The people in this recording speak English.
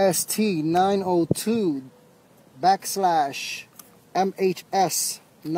ST902 backslash MHS